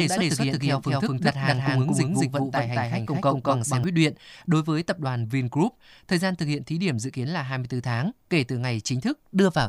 đã đề xuất thực hiện theo phương thức đặt hàng cung ứng dịch vụ vận tải hành khách công cộng bằng xe buýt điện đối với tập đoàn Vingroup. Thời gian thực hiện thí điểm dự kiến là 24 tháng kể từ ngày chính thức đưa vào